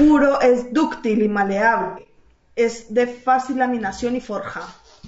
Puro es dúctil y maleable, es de fácil laminación y forja.